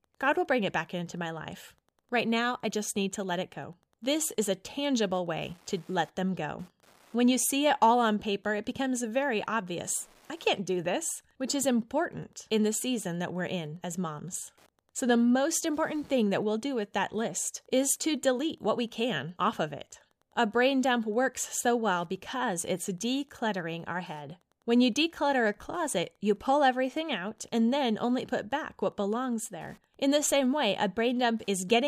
God will bring it back into my life. Right now, I just need to let it go. This is a tangible way to let them go. When you see it all on paper, it becomes very obvious. I can't do this, which is important in the season that we're in as moms. So the most important thing that we'll do with that list is to delete what we can off of it. A brain dump works so well because it's decluttering our head. When you declutter a closet, you pull everything out and then only put back what belongs there. In the same way, a brain dump is getting